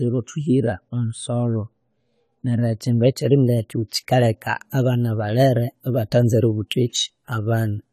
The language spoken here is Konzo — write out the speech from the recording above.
eribathuhira omusolo. Neryu ekyindu ekyiringa ekyu kyikaleka abana balere ibathanza eributha ekyi abana